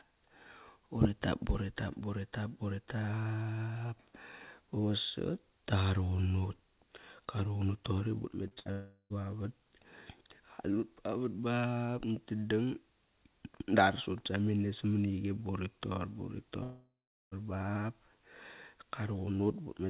Uri tap buri tap, buri tap, buri tap ba vasat da qarun nut. Karuqunut toqori but met samit savavat. Qalut pavat ba nakt dangdang da ar sut samam mene sa mani qi buri tor buri tor bap ba karuqun naut but met